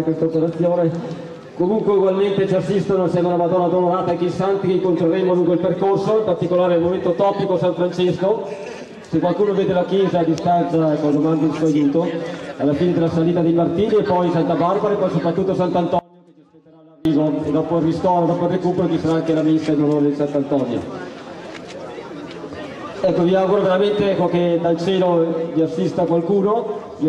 questa operazione. Comunque ugualmente ci assistono insieme alla Madonna Dolorata e i santi che incontreremo lungo il percorso, in particolare il momento topico San Francesco, se qualcuno vede la chiesa a distanza ecco, domanda il suo aiuto alla fine della salita dei Martini e poi Santa Barbara e poi soprattutto Sant'Antonio l'arrivo e dopo il ristoro, dopo il recupero ci sarà anche la messa in onore di Sant'Antonio ecco vi auguro veramente ecco, che dal cielo vi assista qualcuno io